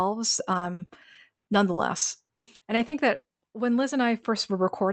ourselves um, nonetheless. And I think that when Liz and I first were recording,